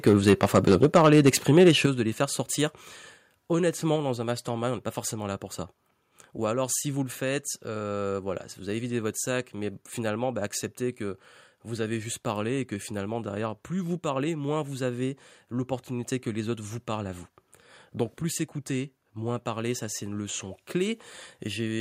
que vous avez parfois besoin de parler, d'exprimer les choses, de les faire sortir. Honnêtement, dans un mastermind, on n'est pas forcément là pour ça. Ou alors, si vous le faites, euh, voilà, vous avez vidé votre sac, mais finalement, bah, acceptez que vous avez juste parlé et que finalement, derrière, plus vous parlez, moins vous avez l'opportunité que les autres vous parlent à vous. Donc, plus écouter, moins parler, ça c'est une leçon clé. J'ai